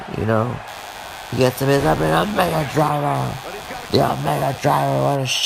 you know, you got some hits up and a Mega Driver. The Mega Driver, what a